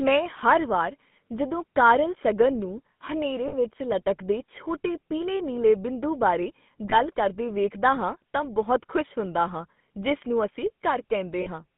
ਮੈਂ ਹਰ ਵਾਰ ਜਦੋਂ ਕਾਰਲ ਸਗਨ ਨੂੰ 'ਹਨੇਰੇ ਵਿੱਚ ਲਟਕਦੇ ਛੋਟੇ ਪੀਲੇ ਨੀਲੇ ਬਿੰਦੂ' ਬਾਰੇ ਗੱਲ ਕਰਦੇ ਵੇਖਦਾ ਹਾਂ ਤਾਂ ਬਹੁਤ ਖ਼ੁਸ਼ ਹੁੰਦਾ ਹਾਂ ਜਿਸ ਨੂੰ ਅਸੀਂ ਘਰ ਕਹਿੰਦੇ ਹਾਂ।